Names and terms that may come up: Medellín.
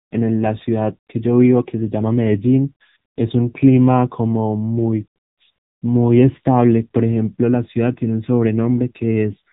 en el- la ciudad que yo vivo, que se llama Medellín, es un clima como muy, muy estable. Por ejemplo, la ciudad tiene un sobrenombre que es